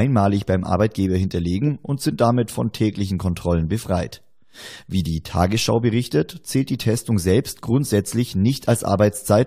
einmalig beim Arbeitgeber hinterlegen und sind damit von täglichen Kontrollen befreit. Wie die Tagesschau berichtet, zählt die Testung selbst grundsätzlich nicht als Arbeitszeit,